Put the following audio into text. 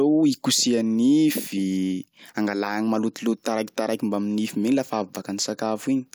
zao ikosiha nify, angala gny malotoloto taraiky taraiky mbamy nify mila fa avy baka nisakafo igny